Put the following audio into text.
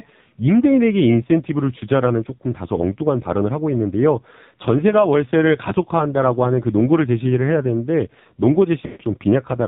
임대인에게 인센티브를 주자라는 조금 다소 엉뚱한 발언을 하고 있는데요. 전세가 월세를 가속화한다라고 하는 그농구를 제시를 해야 되는데 농구 제시가 좀 빈약하다라는